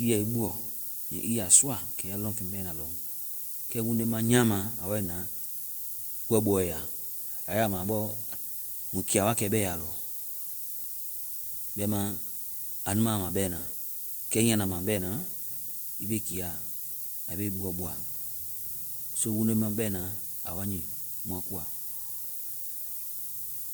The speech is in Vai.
ii buɔ. Ii ya sɔ wa kɛ ya lɔŋfeŋ bɛna lɔŋ. Kɛ wundema nyama, aa wae na buɔbɔɛ ya. Aa wa ya ma bɔ-mui kiia wa kɛ bɛ aa ɔ, bɛma anu ma ma bɛna. Kɛ hiŋi anda ma bɛna, ii be kiia. Aa be ii buɔbɔa. So wundema bɛna, aa wa nyii mua koa